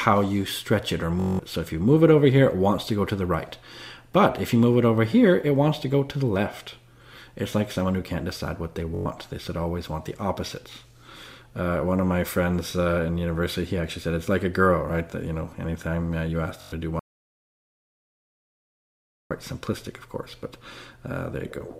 how you stretch it or move it. So if you move it over here, it wants to go to the right. But if you move it over here, it wants to go to the left. It's like someone who can't decide what they want. They should always want the opposites uh, one of my friends uh, in university, he actually said it's like a girl, right? That you know, anytime uh, you ask to do one quite simplistic, of course, but uh, there you go.